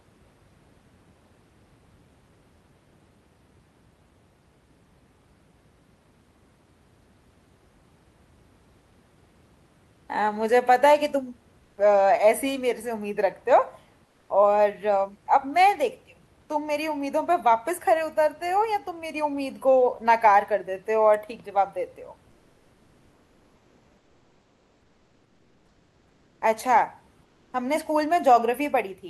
हाँ, मुझे पता है कि तुम अ, ऐसे ही मेरे से उम्मीद रखते हो और अ, अब मैं देखती हूँ तुम मेरी उम्मीदों पर वापस खरे उतरते हो या तुम मेरी उम्मीद को नाकार कर देते हो और ठीक जवाब देते हो अच्छा हमने स्कूल में ज्योग्राफी पढ़ी थी